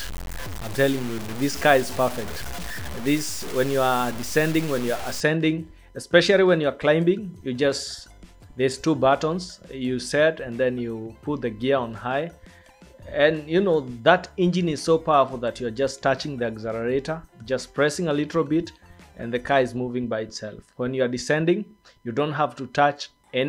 I'm telling you, this car is perfect. This, when you are descending, when you are ascending, especially when you are climbing, you just, there's two buttons you set and then you put the gear on high. And you know, that engine is so powerful that you're just touching the accelerator, just pressing a little bit, and the car is moving by itself. When you are descending, you don't have to touch